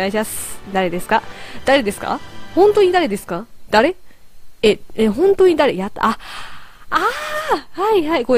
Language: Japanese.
願いします。誰ですか誰ですか本当に誰ですか誰え、え、本当に誰やった、あ、あーはいはい、こ